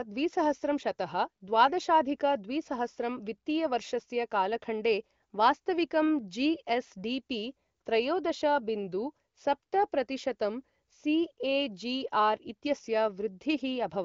द्विसहस्रं शतः द्वादशाधिक द्विसहस्रं वित्तीयवर्षस्य कालखण्डे वास्तविकं जी.एस.डी.पी. त्रयोदश बिन्दु सप्त प्रतिशतम् सी.ए.जी.आर्. इत्यस्य वृद्धिः अभवत्।